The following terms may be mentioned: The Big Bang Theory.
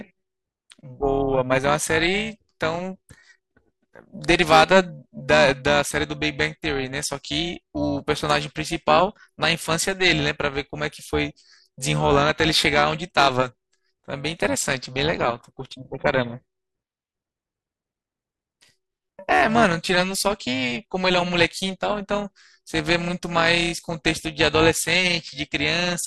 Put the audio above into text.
boa, mas é uma série. Então, derivada da, da série do Big Bang Theory, né? Só que o personagem principal na infância dele, né? Pra ver como é que foi desenrolando até ele chegar onde tava. Então é bem interessante, bem legal. Tô curtindo pra caramba. É, mano, tirando só que, como ele é um molequinho e tal, então você vê muito mais contexto de adolescente, de criança,